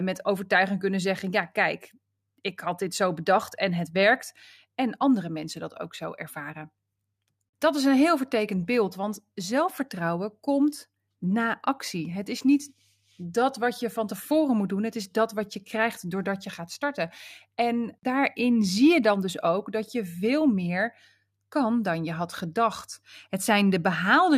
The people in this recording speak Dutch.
met overtuiging kunnen zeggen: Ja, kijk, ik had dit zo bedacht en het werkt. En andere mensen dat ook zo ervaren. Dat is een heel vertekend beeld, want zelfvertrouwen komt na actie. Het is niet dat wat je van tevoren moet doen, het is dat wat je krijgt doordat je gaat starten. En daarin zie je dan dus ook dat je veel meer kan dan je had gedacht. Het zijn de behaalde